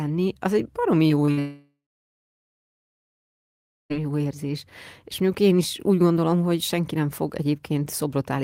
lenni, az egy baromi jó jó érzés. És mondjuk én is úgy gondolom, hogy senki nem fog egyébként szobrot